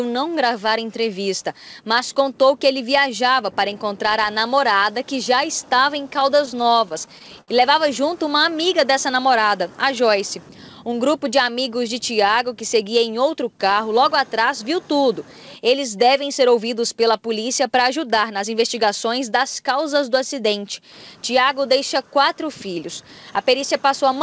não gravar a entrevista, mas contou que ele viajava para encontrar a namorada que já estava em Caldas Novas e levava junto uma amiga dessa namorada, a Joyce. Um grupo de amigos de Tiago, que seguia em outro carro, logo atrás, viu tudo. Eles devem ser ouvidos pela polícia para ajudar nas investigações das causas do acidente. Tiago deixa quatro filhos. A perícia passou